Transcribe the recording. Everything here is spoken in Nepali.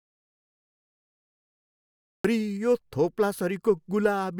हरियो थोप्लासरिको गुलाबी